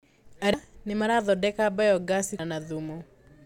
nĩmarathondeka biogasi na thumu.